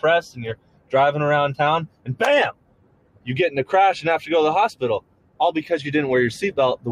depressed, and you're driving around town, and bam, you get in a crash and have to go to the hospital, all because you didn't wear your seatbelt the